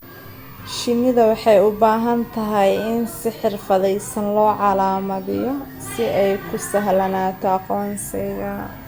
Shinnida waxay u baahan tahay in si xirfadaysan loo calaamadiyo si ay u sahlanaato aqoonsiga.